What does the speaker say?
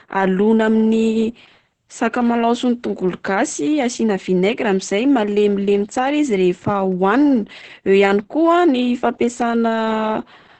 alona amin'ny sakamalaho sy ny tongolo gasy asiana vinaigra amin'izay malemilemy tsara izy rehefa oanina, eo ihany koa ny fampiasana